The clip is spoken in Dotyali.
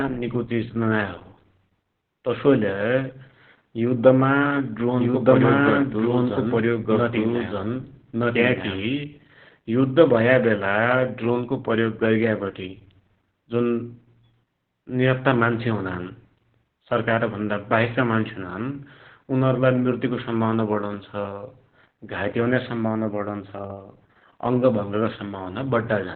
निको चिज त नै हो। तसोइलै युद्दमा छन् ड्रोन प्रयोग गद्दु झन् नितिक नाइँ हो। क्याकी युद्ध भया बेला ड्रोनको प्रयोग गरिग्याबटि जुन निहत्था मान्सु हुनान सरकार भन्दा बाहेक का मान्सु हुनान उनरोलै मृत्युको सम्भावाना बढुञ्छ, घाइते हुन्या सम्भावना बढुञ्छ, अंगभंग का सम्भावना बड्डाइ